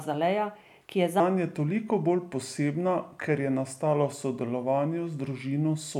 Azalea, ki je zanje toliko bolj posebna, ker je nastala v sodelovanju z družino